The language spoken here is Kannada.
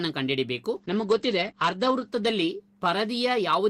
ಕಂಡುಹಿಡಿಬೇಕು ನಮಗೆ ಗೊತ್ತಿದೆ ಅರ್ಧ ವೃತ್ತದಲ್ಲಿ ಪರದಿಯ ಯಾವುದೇ